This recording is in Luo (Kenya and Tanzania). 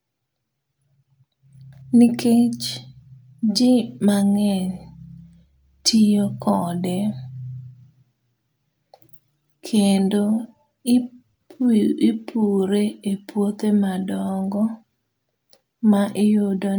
Nikech ji mang'eny tiyo kode kendo ipure e puothe madongo ma iyudo